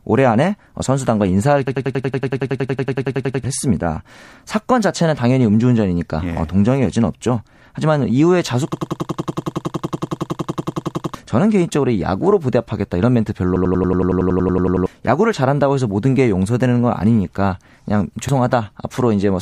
올해 안에 어, 선수단과 인사할 했습니다. 사건 자체는 당연히 음주운전이니까 예. 어, 동정의 여지는 없죠. 하지만 이후에 자숙하는 저는 개인적으로 야구로 부대합하겠다 이런 멘트 별로 야구를 잘한다고 해서 모든 게 용서되는 건 아니니까 그냥 죄송하다 앞으로 이제 뭐